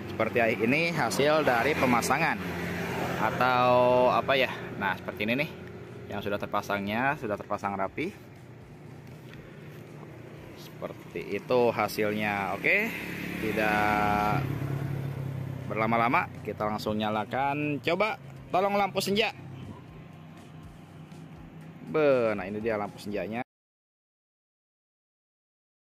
seperti ini hasil dari pemasangan Atau apa ya Nah seperti ini nih yang sudah terpasangnya sudah terpasang rapi seperti itu hasilnya oke tidak berlama-lama kita langsung nyalakan coba tolong lampu senja Be, nah ini dia lampu senjanya